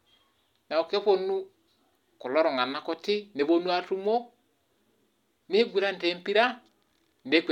neeku keponu kulo tunganak kuti neponu atumo, neiguran taa empira , nekwet